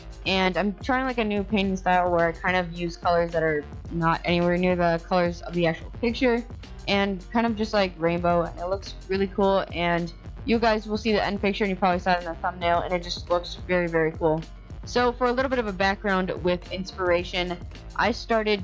and I'm trying like a new painting style where I kind of use colors that are not anywhere near the colors of the actual picture and kind of just like rainbow and it looks really cool and you guys will see the end picture and you probably saw it in the thumbnail and it just looks very very cool. So for a little bit of a background with inspiration, I started